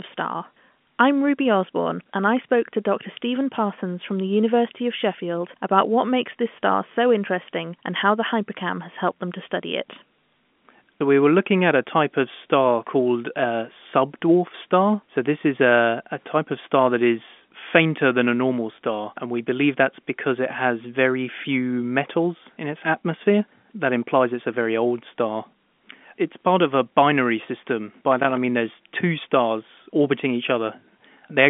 of star. I'm Ruby Osborn, and I spoke to Dr. Steven Parsons from the University of Sheffield about what makes this star so interesting and how the HiPERCAM has helped them to study it. So we were looking at a type of star called a subdwarf star. So this is a, a type of star that is fainter than a normal star, and we believe that's because it has very few metals in its atmosphere. That implies it's a very old star. It's part of a binary system. By that I mean there's two stars orbiting each other. They